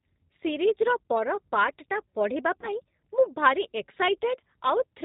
ସିରିଜ୍‌ର ପର ପାର୍ଟ୍‌ଟା ପଢ଼ିବା ପାଇଁ ମୁଁ ଭାରି ଏକ୍ସାଇଟେଡ୍ ଆଉ